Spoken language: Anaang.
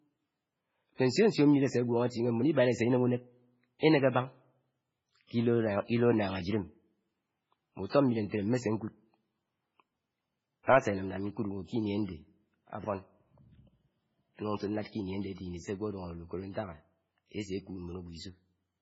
mme ñsio nsio m̃mile ãse ãguoho átinhe m̃bo̱n ibaṉ ése ẽnék ũnek ẽnẽk ãba̱ ke ilo ánnang ájid, ami mme uto m̃m̃ile ñtele ami mmese nkudi ńah́a̱ ásenam na ámi nkud m̃mọ kẽ ini ãde Áfon, nun nse nlad ke ini ade. ade̱ ini se awọ aduok ulud, nsadehe ntak? Ese ekud m̃mon áwo íśo